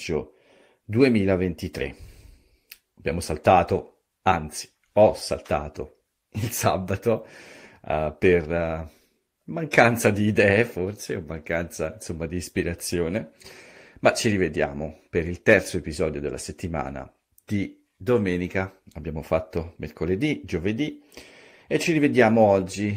2023. Abbiamo saltato, anzi, ho saltato il sabato uh, per uh, mancanza di idee forse, o mancanza insomma di ispirazione, ma ci rivediamo per il terzo episodio della settimana di domenica, abbiamo fatto mercoledì, giovedì e ci rivediamo oggi